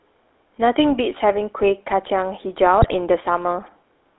nothing beats having Kuih Kacang Hijau in the summer